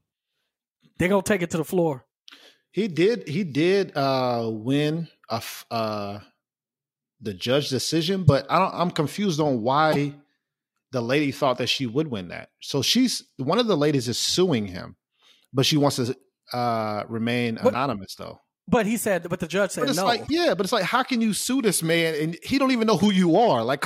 They're gonna take it to the floor. He did. He did uh, win uh, the judge decision, but I don't, I'm confused on why the lady thought that she would win that. So she's one of the ladies is suing him, but she wants to uh, remain but, anonymous though. But he said, but the judge said but it's no. Like, yeah, but it's like, how can you sue this man and he don't even know who you are? Like,